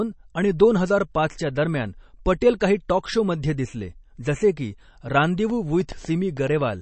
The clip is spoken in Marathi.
आणि दोन हजार पाचच्या दरम्यान, पटेल काही टॉक शोमध्ये दिसले जसे की रांदेवू वुइथ सिमी गरेवाल